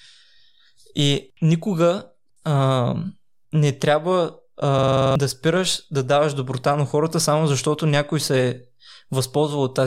И никога а, не трябва а, да спираш да даваш доброта на хората, само защото някой се е възползвал от тази